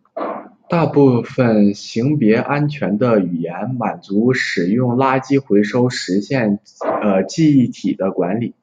大部分型别安全的语言满足使用垃圾回收实现记忆体的管理。